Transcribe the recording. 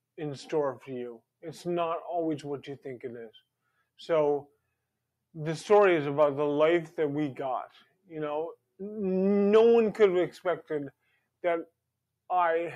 in store for you. It's not always what you think it is. So, the story is about the life that we got. You know, no one could have expected that I